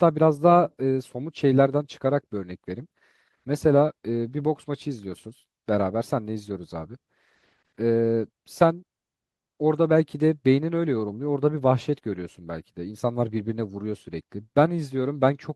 biraz daha e, somut şeylerden çıkarak bir örnek vereyim. Mesela e, bir boks maçı izliyorsunuz beraber senle izliyoruz abi. E, sen Orada belki de beynin öyle yorumluyor. Orada bir vahşet görüyorsun belki de. İnsanlar birbirine vuruyor sürekli. Ben izliyorum, ben çok